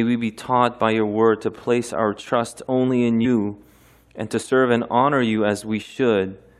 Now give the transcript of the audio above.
we be taught by your word to place our trust only in you and to serve and honor you as we should,